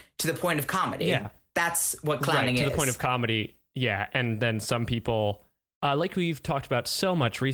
to the point of comedy. Yeah. That's what clowning right, to is. To the point of comedy, yeah. And then some people, uh, like we've talked about so much